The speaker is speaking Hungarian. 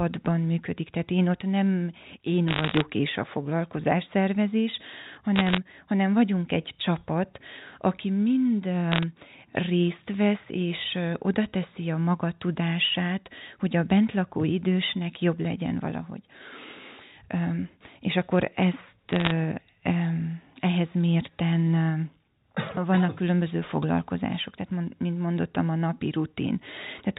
csapatban működik, tehát én ott nem én vagyok és a foglalkozás szervezés, hanem, hanem vagyunk egy csapat, aki mind részt vesz és oda teszi a maga tudását, hogy a bentlakó idősnek jobb legyen valahogy. És akkor ezt ehhez mérten vannak különböző foglalkozások, tehát mint mondottam, a napi rutin. Tehát,